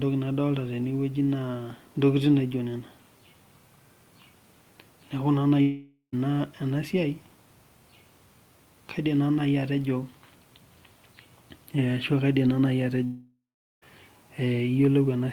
entoki nadolita teneweji naa ntokiting naijo nena. Neeku naa ore ena siai, kaidim naa naji atejo iyiolou ena